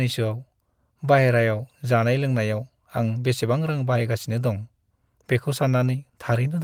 साननैसोआव बायह्रायाव जानाय-लोंनायाव आं बेसेबां रां बाहायगासिनो दं, बेखौ सान्नानै थारैनो